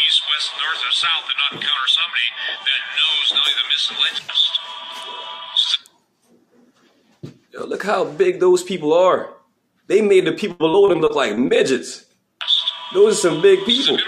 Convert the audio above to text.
Yo, look how big those people are. They made the people below them look like midgets. Those are some big people.